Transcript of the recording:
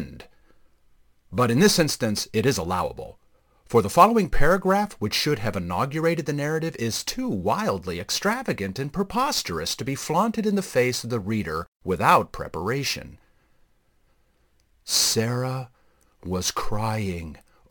But in this instance, it is allowable. For the following paragraph, which should have inaugurated the narrative, is too wildly extravagant and preposterous to be flaunted in the face of the reader without preparation. Sarah was crying